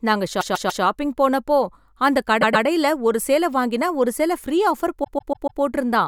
நாங்க ஷாப்பிங் போனப்போ அந்த கடையில ஒரு சேலை வாங்கினா ஒரு சேலை ப்ரீ ஆஃபர் போட்டு இருந்தான்.